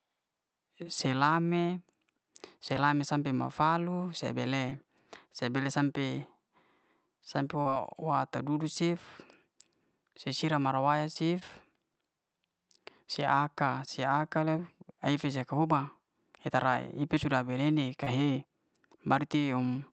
se la'me sampe ma'falu se'be le se'be le sampe sampe wa'tadudu cef si siram mara'waya cef, se'aka. se'aka aifes le'koba et'tala itu sudah be'le ne ka'he barti'um